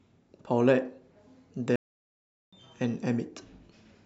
Paulette Darrel and Emmitt